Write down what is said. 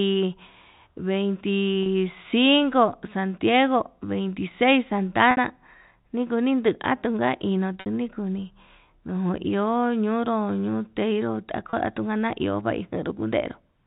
veinti cinco santiago, veinti seis santa ana atunka inutu nikuni ndo iho ñinro nuu teiró ndako ndana iho va'í pero kunderu.